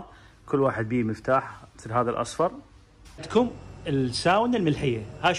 كل واحد بيه مفتاح مثل هذا الاصفر عندكم الساون الملحيه ها